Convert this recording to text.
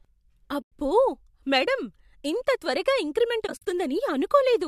అబ్బో, మేడమ్! ఇంత త్వరగా ఇంక్రిమెంట్ వస్తుందని అనుకోలేదు!